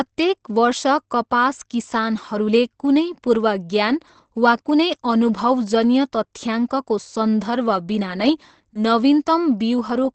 प्रत्येक वर्ष कपास किसानहरूले कुनै पूर्व ज्ञान वा कुनै अनुभवजन्य तथ्याङ्कको सन्दर्भबिना नै नवीनतम बिउहरू